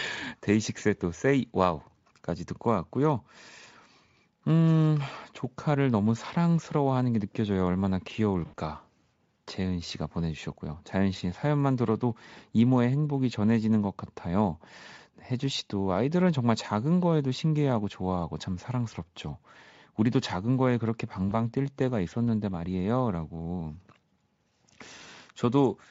데이식스의 또 세이 와우까지 듣고 왔고요. 음, 조카를 너무 사랑스러워하는 게 느껴져요. 얼마나 귀여울까. 재은 씨가 보내주셨고요. 자연 씨 사연만 들어도 이모의 행복이 전해지는 것 같아요. 혜주 씨도 아이들은 정말 작은 거에도 신기해하고 좋아하고 참 사랑스럽죠. 우리도 작은 거에 그렇게 방방 뛸 때가 있었는데 말이에요. 라고. 저도